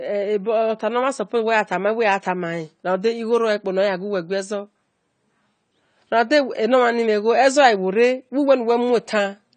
gha gui enezo wishietan ramude